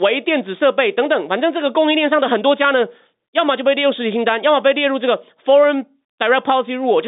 维电子设备等等，反正这个供应链上的很多家呢，要么就被列入实体清单，要么被列入这个 Foreign Direct Policy Rule，就